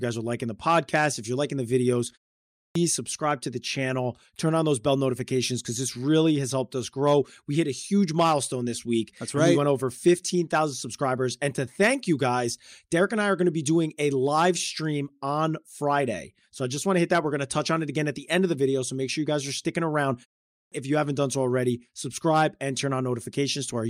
guys are liking the podcast, if you're liking the videos, please subscribe to the channel, turn on those bell notifications because this really has helped us grow. We hit a huge milestone this week. That's right. We went over 15,000 subscribers. And to thank you guys, Derrick and I are going to be doing a live stream on Friday. So I just want to hit that. We're going to touch on it again at the end of the video. So make sure you guys are sticking around. if you haven't done so already, subscribe and turn on notifications to our